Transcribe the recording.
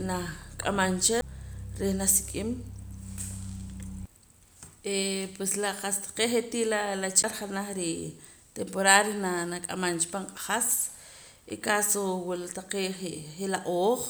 nah k'amam cha reh nasik'im pues la qa'sa taqee' je' laa la ar janaj re'ee temporada reh nak'amam cha reh án q'ajas en caso wula taqee' jee je' la ooj